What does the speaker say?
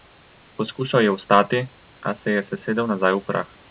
Poskušal je vstati, a se je sesedel nazaj v prah.